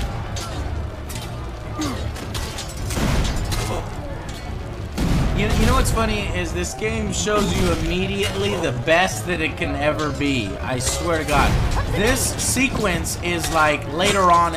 You, you know what's funny is this game shows you immediately the best that it can ever be. I swear to God this sequence is like later on